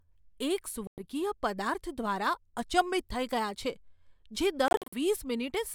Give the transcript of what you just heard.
એક સ્વર્ગીય પદાર્થ દ્વારા અચંબિત થઈ ગયા છે, જે દર વીસ મિનિટે